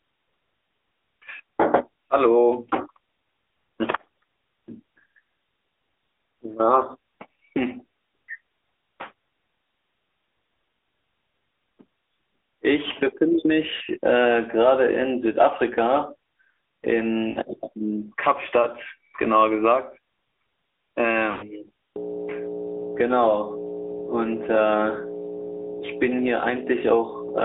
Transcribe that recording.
Hallo, na, hm. ich befinde mich äh, gerade in Südafrika, in ähm, Kapstadt, genauer gesagt. Ähm, genau. Und äh, ich bin hier eigentlich auch